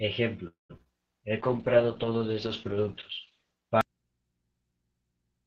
Ej: He comprado todos estos productos: